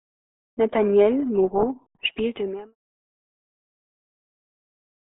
Nathaniel Moreau spielte mehrmals mit seiner Schwester zusammen.